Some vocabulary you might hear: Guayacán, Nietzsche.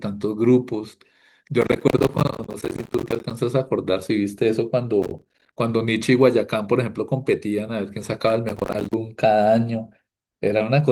tantos grupos. Yo recuerdo cuando, no sé si tú te alcanzas a acordar, si viste eso cuando, cuando Nietzsche y Guayacán, por ejemplo, competían a ver quién sacaba el mejor álbum cada año. Era una